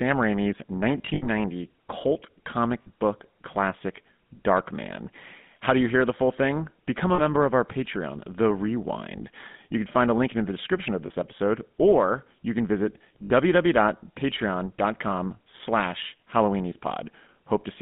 Raimi's 1990 cult comic book classic, Darkman. How do you hear the full thing? Become a member of our Patreon, The Rewind. You can find a link in the description of this episode, or you can visit www.patreon.com slash Halloweeniespod. Hope to see